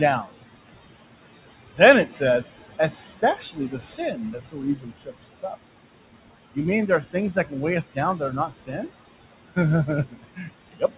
down. Then it says, especially the sin that so easily trips us up. You mean there are things that can weigh us down that are not sin? yep,